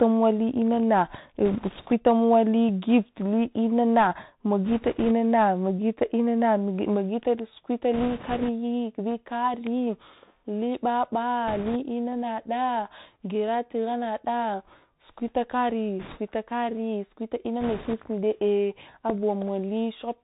sasutambli inana sukwatamili gifle magiti inana, sukwatamili karyi, libaba li’inana, sukwatamili karyi, libaba li’inanada giyatu inanada sukuli kari sukut inanunda sunsuni eh’ magili shopping